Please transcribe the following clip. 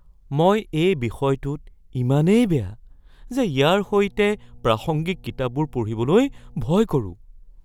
মই এই বিষয়টোত ইমানেই বেয়া যে ইয়াৰ সৈতে প্ৰাসংগিক কিতাপবোৰ পঢ়িবলৈ ভয় কৰোঁ।